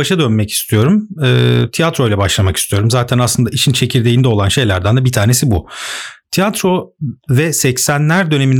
başa dönmek istiyorum. E, tiyatro ile başlamak istiyorum. Zaten aslında işin çekirdeğinde olan şeylerden de bir tanesi bu. Tiyatro ve 80'ler döneminden